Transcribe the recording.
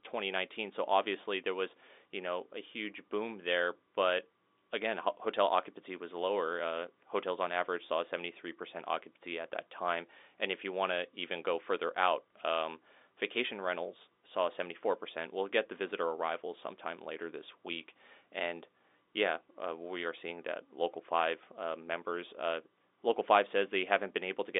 2019. So obviously there was, you know, a huge boom there, but again, ho- hotel occupancy was lower. Uh, hotels on average saw 73% occupancy at that time. And if you want to even go further out, um, vacation rentals saw 74%. We'll get the visitor arrivals sometime later this week. And yeah, uh, we are seeing that Local 5 uh, members uh, Local 5 says they haven't been able to get